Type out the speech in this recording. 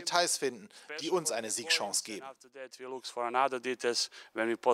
Details finden, die uns eine Siegchance geben.